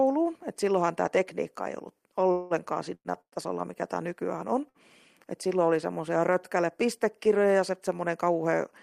kouluun, että silloinhan tämä tekniikka ei ollut ollenkaan siinä tasolla, mikä tämä nykyään on. Et silloin oli semmoisia rötkälle pistekirjoja ja sitten semmoinen kauhean